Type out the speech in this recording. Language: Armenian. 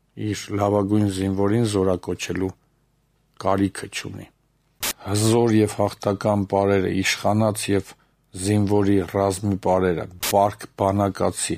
իր լավագույն զինվորին զորակոչելու կարիքը չունի։ Հզոր եւ հաղթական պարերը, իշխանած եւ զինվորի ռազմի պարերը, բարք բանակացի,